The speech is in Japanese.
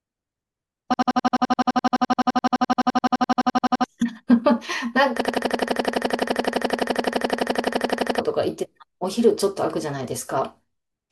あ、す。なんか、校とか行って、お昼ちょっと空くじゃないですか。